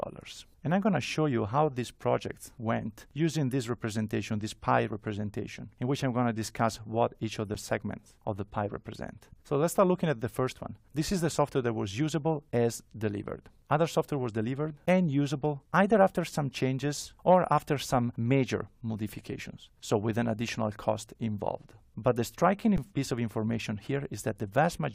And I'm going to show you how these projects went using this representation, this pie representation, in which I'm going to discuss what each of the segments of the pie represent. So let's start looking at the first one. This is the software that was usable as delivered. Other software was delivered and usable either after some changes or after some major modifications, so with an additional cost involved. But the striking piece of information here is that the vast